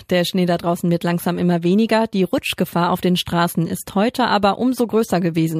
Der Schnee da draußen wird langsam immer weniger. Die Rutschgefahr auf den Straßen ist heute aber umso größer gewesen.